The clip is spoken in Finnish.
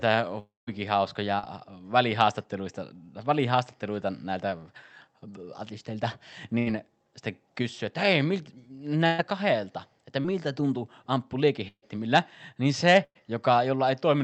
näitä huikihauskoja välihaastatteluista, välihaastatteluita näiltä artisteilta, niin sitten kysyi, että hei, milt, näiltä kahdelta, että miltä tuntuu amppu liekiheittämillä, niin se, joka, jolla ei toiminut